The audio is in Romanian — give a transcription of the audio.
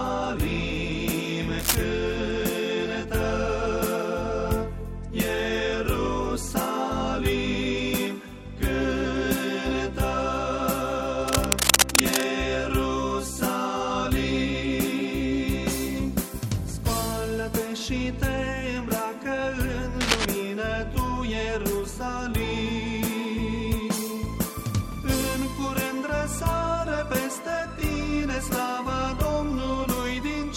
Ierusalim cântă, Ierusalim cântă, Ierusalim. Scoală-te și te